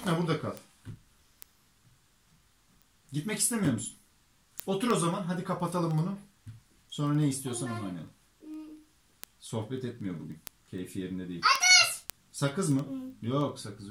gitme burada kal. Gitmek istemiyor musun? Otur o zaman. Hadi kapatalım bunu. Sonra ne istiyorsan onu oynayalım. Sohbet etmiyor bugün. Keyfi yerinde değil. Ateş! Sakız mı? Hı. Yok sakız